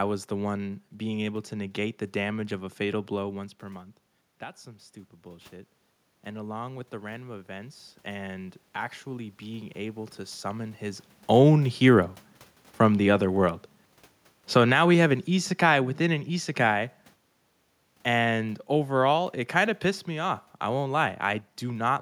was the one being able to negate the damage of a fatal blow once per month. That's some stupid bullshit. And along with the random events and actually being able to summon his own hero from the other world. So now we have an isekai within an isekai. And overall, it kind of pissed me off. I won't lie. I do not